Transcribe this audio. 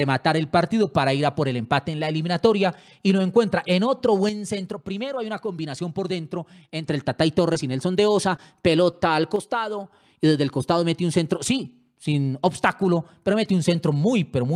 rematar el partido, para ir a por el empate en la eliminatoria y lo encuentra en otro buen centro. Primero hay una combinación por dentro entre el Tatay Torres y Nelson de Osa, pelota al costado y desde el costado mete un centro, sí, sin obstáculo, pero mete un centro muy, pero muy